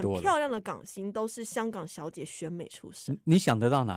漂亮的港星都是香港小姐选美出身。你想得到哪